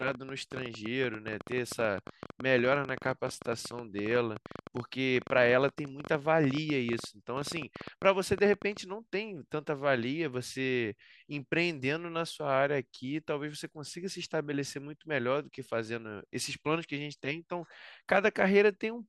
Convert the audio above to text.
no estrangeiro, né, ter essa melhora na capacitação dela, porque para ela tem muita valia isso. Então, assim, para você de repente não tem tanta valia, você empreendendo na sua área aqui, talvez você consiga se estabelecer muito melhor do que fazendo esses planos que a gente tem. Então, cada carreira tem um